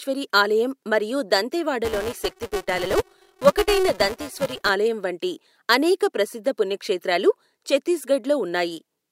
ఆలయం మరియు దంతేవాడలోని శక్తిపీఠాలలో, ఒకటైన దంతేశ్వరి ఆలయం వంటి అనేక ప్రసిద్ధ పుణ్యక్షేత్రాలు ఛత్తీస్గఢ్లో ఉన్నాయి.